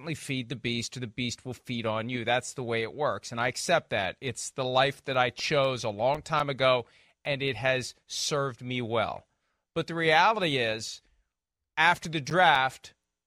feed the beast or the beast will feed on you. That's the way it works. And I accept that. It's the life that I chose a long time ago and it has served me well. But the reality is, after the draft,